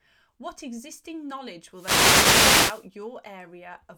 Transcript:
What existing knowledge will they have about your area of